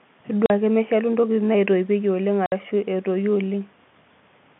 Todua ake meshalu ntokitin naitoipieki oleng' arashu eetoyu oleng'.